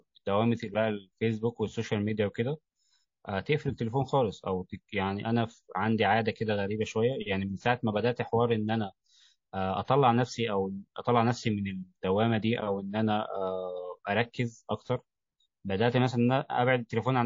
دوامه بقى الفيسبوك والسوشيال ميديا وكده آه، تقفل التليفون خالص او تك- يعني انا في- عندي عاده كده غريبه شويه يعني من ساعه ما بدات حوار ان انا آه، اطلع نفسي او اطلع نفسي من الدوامه دي او ان انا آه، اركز اكتر بدات مثلا ان انا ابعد التليفون عن